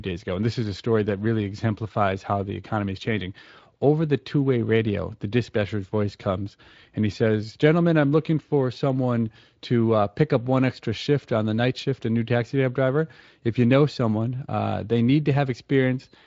days ago, and this is a story that really exemplifies how the economy is changing. Over the two way radio, the dispatcher's voice comes and he says, Gentlemen, I'm looking for someone to uh, pick up one extra shift on the night shift, a new taxi cab driver. If you know someone, uh, they need to have experience,